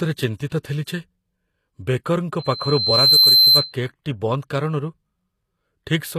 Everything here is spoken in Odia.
ଚିନ୍ତିତ ଥିଲି ଯେ ବେକର୍‌ଙ୍କ ପାଖରୁ ବରାଦ କରିଥିବା କେକ୍‌ଟି ବନ୍ଦ କାରଣରୁ ଠିକ୍